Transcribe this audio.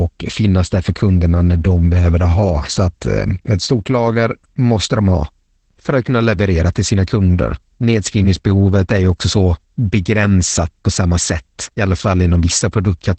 och finnas där för kunderna när de behöver ha. Så att eh, ett stort lager måste de ha för att kunna leverera till sina kunder. Nedskrivningsbehovet är ju också så begränsat på samma sätt, i alla fall inom vissa produktkategorier.